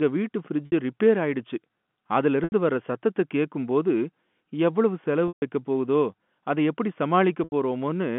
வீட்டு fridge repair ஆயிடுச்சு. அதுல இருந்து வர்ற சத்தத்த கேக்கும்போது, எவ்வளவு செலவு வைக்கப்போகுதோ, அதை எப்படி சமாளிக்கப் போறோமோனு